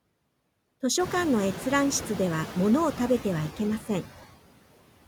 図書館の閲覧室では物を食べてはいけません。